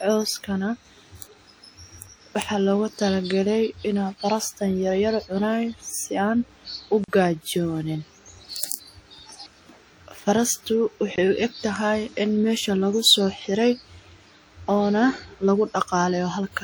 cooskanaa, waxa logutalagalay inay farastan yar yar cunan si ay ugajonin, farastu waxay uegtaxay in mesha lagusoxirey ona lagudagaleyo halka.